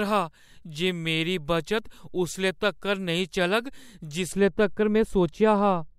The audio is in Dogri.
हा जे मेरी बचत उसले तक्कर नेईं चलग जिसले तक्कर में सोचेआ हा ।